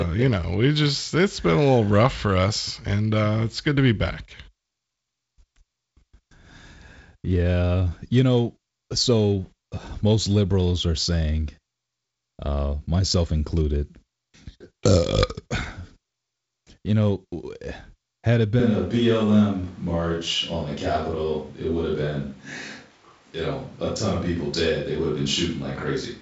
you know we just it's been a little rough for us and uh it's good to be back yeah you know so most liberals are saying uh myself included uh, you know had it been a BLM march on the Capitol, it would have been, you know, a ton of people dead. They would have been shooting like crazy.